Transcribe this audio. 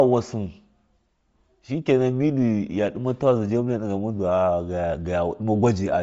awasɨn shikenan midu miya ɗuma tawazi gaya ɗuma gwaji ina